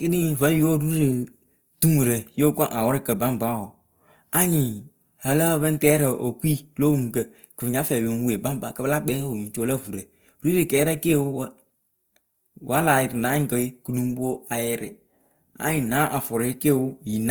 ekiniŋ vǝŋ yoo rurɨ dumurǝ yooko awʊrʊkǝ baŋba wɔɔ anyɩŋ la lǝ́ǝ pǝ mɨŋ tɛrǝ okui lo oŋuŋkǝ kǝ pɨ nya fɛ pɨŋ wee baŋba kɨ pɨ la kpɛwe wɨŋ co vurǝ. Rirɨ krɛ ke oo wǝ wala yɩrɩ na anyɩŋkǝwe kǝ lɨŋ poŋ ayɩrɩ anyɩŋ na afʊrɩ keo yɨ